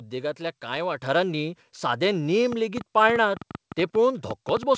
उद्देगांतल्या कांय वाठारांनी सादे नेम लेगीत पाळनात तें पळोवन धक्कोच बसलो